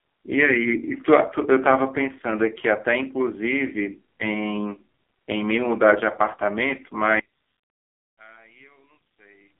E aí, e tu- tu- eu estava pensando aqui até inclusive em, em me mudar de apartamento, mas aí eu não sei.